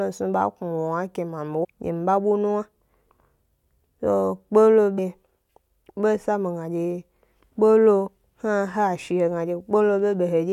mi snu ba knu wo wna ke ma mi so kpelo be sa mi gna dye kpelo hna, ha shi he gna dye kpelo be e be hedye